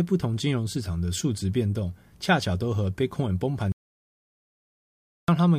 不同金融市场的数值变动恰巧都和 Bitcoin 崩盘让他们